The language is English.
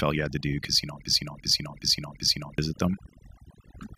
felt you had to do because you know visit them